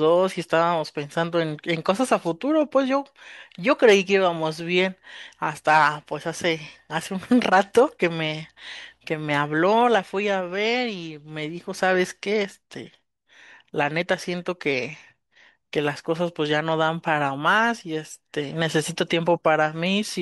dos y estábamos pensando en, en cosas a futuro, pues yo, yo creí que íbamos bien hasta pues hace, hace un rato que me, que me habló, la fui a ver y me dijo, ¿sabes qué? Este, la neta siento que, que las cosas pues ya no dan para más y este, necesito tiempo para mí,